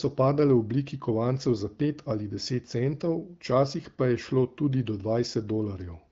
so padale v obliki kovancev za pet ali deset centov, včasih pa je šlo tudi do dvajset dolarjev.